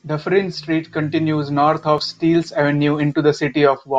Dufferin Street continues north of Steeles Avenue into the city of